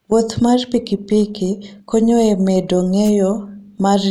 Wuoth mar pikipiki konyo e medo ng'eyo mar